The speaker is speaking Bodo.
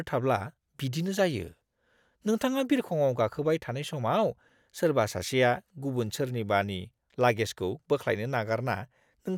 थाब्ला बिदिनो जायो। नोंथाङा बिरखंआव गाखोबाय थानाय समाव सोरबा सासेआ गुबुन सोरनिबानि लागेजखौ बोख्लायनो नागारना